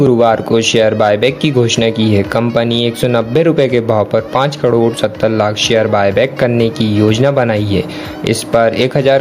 गुरुवार को share buyback की घोषणा की है कंपनी एक सौ के भाव पर 5 करोड़ 70 लाख शेयर बायबैक करने की योजना बनाई है इस पर 1000